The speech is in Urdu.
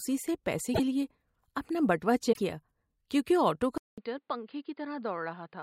سے پیسے کے لیے اپنا بٹوہ چیک کیا کیونکہ آٹو کا میٹر پنکھے کی طرح دوڑ رہا تھا۔